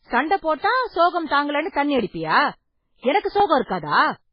சண்டப் போட்டா சோகம் தாங்கலேன்னு தண்ணி அடிப்பயா? எனக்கு சோகம் இருக்காதா?